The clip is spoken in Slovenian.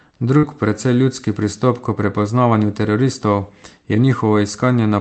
Drug, precej ljudski pristop k prepoznavanju teroristov, je njihovo iskanje na